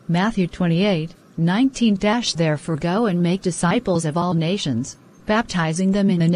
Matthew 28, 19 Therefore go and make disciples of all nations, baptizing them in the